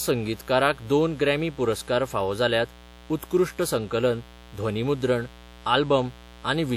संगीतकाराक दोन ग्रॅमी पुरस्कार फावो जाल्यात उत्कृश्ट संकलन ध्वनीमुद्रण आल्बम आनी